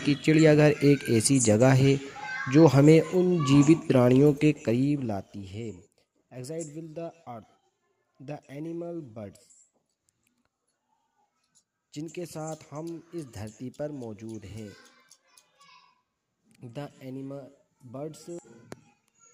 कि चिड़ियाघर एक ऐसी जगह है जो हमें उन जीवित प्राणियों के करीब लाती है excite will the earth the animal birds जिनके साथ हम इस धरती पर मौजूद हैं द एनिमल बर्ड्स